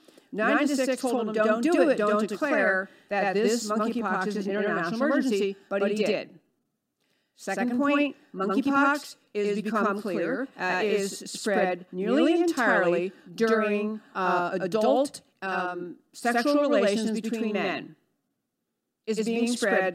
Nine to six told him, don't do it, don't declare that this monkeypox is an international emergency, but he did. Second point monkeypox is become clear uh, is spread nearly entirely during uh, adult um, sexual relations between men is being spread